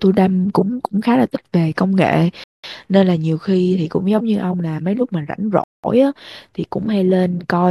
tôi đam cũng cũng khá là thích về công nghệ nên là nhiều khi thì cũng giống như ông là mấy lúc mà rảnh rỗi á thì cũng hay lên coi